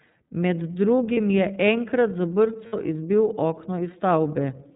Med drugim je enkrat z brco izbil okno iz stavbe.